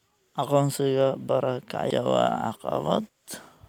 Aqoonsiga barakacayaasha waa caqabad.